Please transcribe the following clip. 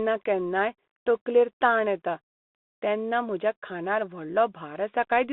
केन्नाय, तकलेर ताण येता, तेन्ना म्हज्या खांदार व्हडलो भार आसा काय